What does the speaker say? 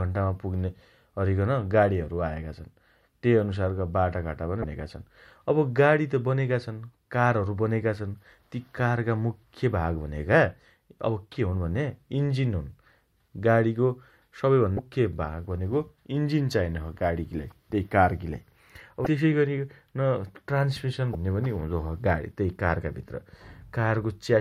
घण्टामा पुग्ने अरिकन गाडीहरु आएका छन् । तेइ अनुसारका बाटा घाटा बनेका छन् । अब गाडी त बनेका छन् । कारहरु बनेका छन् । ती कारका मुख्य भाग भनेका अब के हुन भने इन्जिन हुन् । गाडीको सबैभन्दा मुख्य भाग भनेको इन्जिन चाइनो छ गाडीगीलाई तेइ कारकीलाई । अब तेसइगरिकन ट्रान्समिसन भन्ने पनि हुँदो छ गाडी तेइ कारका भित्र कारको